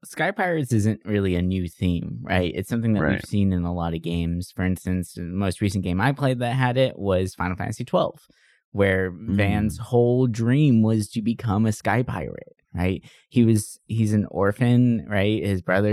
Sky Pirates isn't really a new theme, right? It's something that right. we've seen in a lot of games. For instance, the most recent game I played that had it was Final Fantasy XII, where mm. Vaan's whole dream was to become a sky pirate, right? He was he's an orphan, right? His brothers